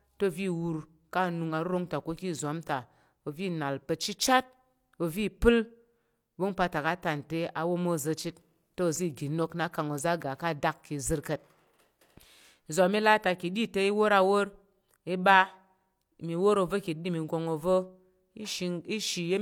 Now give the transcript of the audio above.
ta ozi i wur ka anung rurong va̱ ta ko ki izwam ta ovi i nàl pa̱ chichat, ovi i pəl wong pa̱ atak a tan te a wom oza̱ chit te ozi ga inok na kang oza̱ a ga ka adak ki izər ka̱t. Izwam i la ta ki ɗi te i wor awor i ɓa mi wor oza̱ ki ɗi mi gwang ova̱ i shing i shi iya̱m